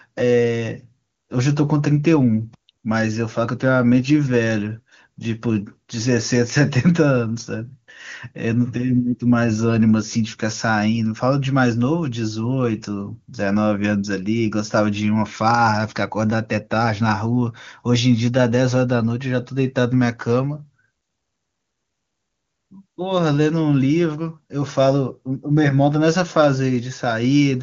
é, hoje eu tô com 31, mas eu falo que eu tenho uma mente de velho, tipo dezessete, 70 anos, sabe? É, Eu não tenho muito mais ânimo assim de ficar saindo. Falo de mais novo, 18, 19 anos ali, gostava de ir uma farra, ficar acordado até tarde na rua. Hoje em dia dá 10 horas da noite, eu já tô deitado na minha cama, Porra, lendo um livro, eu falo. O o meu irmão tá nessa fase aí de sair,